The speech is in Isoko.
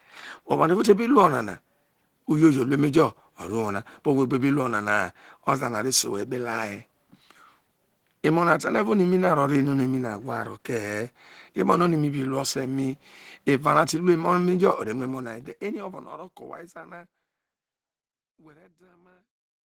ivo te bi lu onana uyoyou oro uwo na whe bi lu o̱nana ha oza o re se owhe ekpele aye emo ave ta no̱ eve oni mi na o̱ro̱ ene oni mi na owha aro kehe̱ epano̱ oni mi be lu ose̱ mi eva ra ore ti mu emo na e̱ dha. Ere o̱vo̱na o̱ro̱ ro̱ ke̱ owhia ezana we̱ re̱ daoma